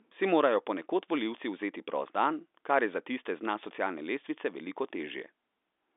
si morajo ponekod volivci vzeti prost dan, kar je za tiste z dna socialne lestvice veliko težje.